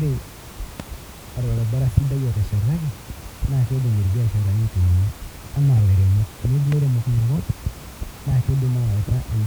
ore orbaribara oteshetaki na kidim irbiasharani aitumia na kidim awaita endaa